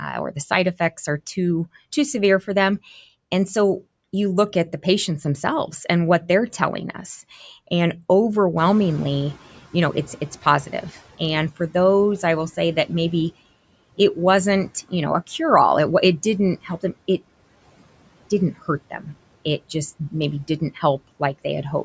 uh, or the side effects are too too severe for them. And so you look at the patients themselves and what they're telling us. And overwhelmingly, you know, it's it's And for those, I will say that maybe it wasn't, you know, a cure all. It it didn't help them. It didn't hurt them. It just maybe didn't help like they had hoped,